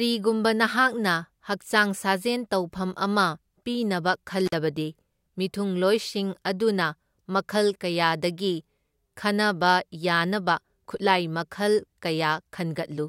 ꯀꯔꯤꯒꯨꯝꯕ ꯅꯍꯥꯛꯅ ꯍꯛꯆꯥꯡ ꯁꯥꯖꯦꯟ ꯇꯧꯐꯝ ꯑꯃ ꯄꯤꯅꯕ ꯈꯜꯂꯕꯗꯤ, ꯃꯤꯊꯨꯡꯂꯣꯏꯁꯤꯡ ꯑꯗꯨꯅ ꯃꯈꯜ ꯀꯌꯥꯗꯒꯤ ꯈꯟꯅꯕ ꯌꯥꯅꯕ ꯈꯨꯠꯂꯥꯏ ꯃꯈꯜ ꯀꯌꯥ ꯈꯟꯒꯠꯂꯨ꯫